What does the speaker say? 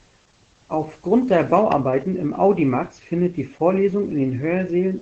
Aufgrund der Bauarbeiten im Audimax findet die Vorlesung in den Hörsälen